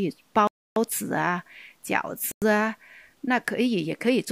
以包子啊、饺子啊，那可以也可以做